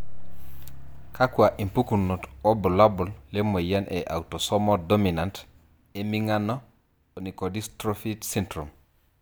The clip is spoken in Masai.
Kakwa impukunot wobulabul lemoyian e Autosomal dominant emingano onychodystrophy syndrome?